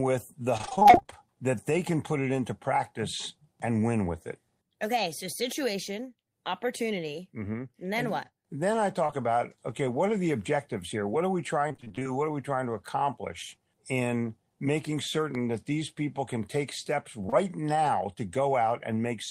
with the hope that they can put it into practice and win with it. Okay, so situation, opportunity, mm-hmm. and then and what? Then I talk about okay, what are the objectives here? What are we trying to do? What are we trying to accomplish in making certain that these people can take steps right now to go out and make